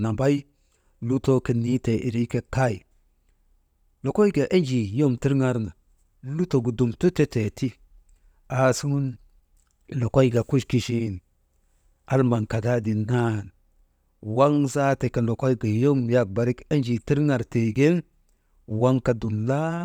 nambay lutoo irii nitee kay. Lokoyka enjii yom tiriŋarnu lutok gu dum tutetee ti, aasuŋun lokoyka kukuchin almaŋ kadaa den naa nu, waŋ zaata lokoyka yom barik enjii tiriŋar tiigin waŋ kaa dumnaanu